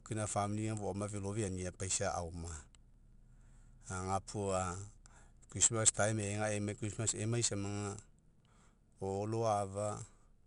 kina foama velo feania paisa aoma. Gapua a ega amai emai samaga, o'olo a'afa,